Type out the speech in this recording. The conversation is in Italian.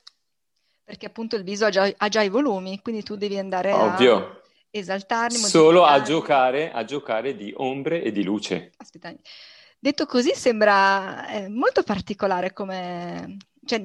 Perché appunto il viso ha già, ha già i volumi, quindi tu devi andare Ovvio. a esaltarli. Solo a giocare, a giocare di ombre e di luce. Aspetta, detto così sembra eh, molto particolare come... Cioè,